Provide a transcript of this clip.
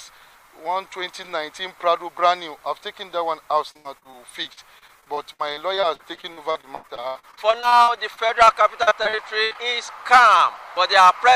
One 2019 Prado brand new. I've taken that one out now to fix. but my lawyer has taken over the matter. For now, the Federal Capital Territory is calm, but there are